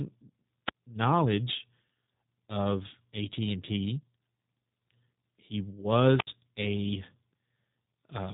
knowledge of AT&T. He was a uh,